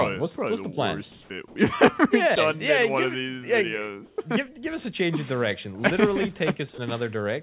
Probably, what's what's the, plan? Worst bit we've yeah, done yeah, in give, one of these yeah, videos. Give give us a change of direction. Literally take us in another direction,